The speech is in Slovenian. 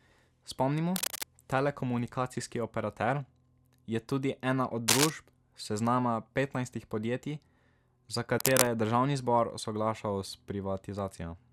Spomnimo, telekomunikacijski operater je tudi ena od družb s seznama petnajstih podjetij, za katere je državni zbor soglašal s privatizacijo.